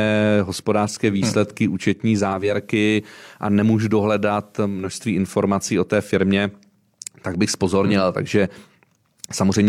hospodářské hmm. výsledky, hmm. účetní závěrky a nemůžu dohledat množství informací o té firmě, tak bych spozornil. Hmm. Takže Samozřejmě